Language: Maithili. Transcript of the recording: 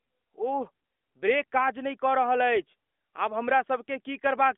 ओह, ब्रेक काज नहि कऽ रहल अछि। आब हमरा सबकेँ की करबाक